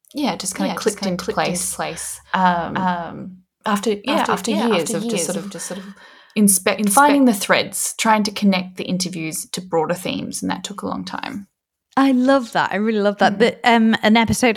yeah, just kind of clicked into place um, after, yeah, after years of just sort of inspect, finding the threads, trying to connect the interviews to broader themes. And that took a long time. I love that. I really love that. mm um, an episode